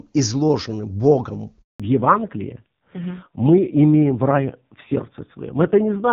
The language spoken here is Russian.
изложенным Богом в Евангелии, угу. мы имеем в рай в сердце своем. Это не